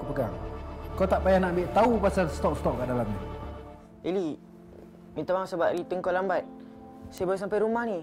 aku pegang Kau tak payah nak ambil tahu pasal stok-stok kat dalam ni Eli Minta maaf sebab return kau lambat Saya baru sampai rumah ni